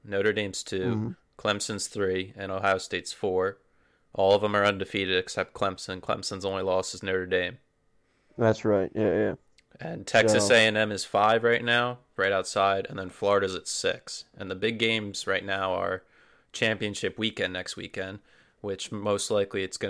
Notre Dame's 2 mm-hmm. Clemson's three, and Ohio State's four. All of them are undefeated except Clemson. Clemson's only loss is Notre Dame. That's right. Yeah, yeah and Texas so, A&M is five right now, right outside, and then Florida's at six. And the big games right now are championship weekend next weekend, which most likely it's going